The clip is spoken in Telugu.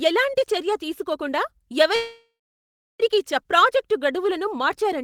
ఎలాంటి చర్య తీసుకోకుండా, ఎవరికీ చెప్పకుండా ప్రాజెక్ట్ గడువులను మార్చారంటే